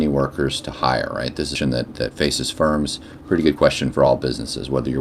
workers to hire, right? This is question that, that faces firms. Pretty good question for all businesses, whether you're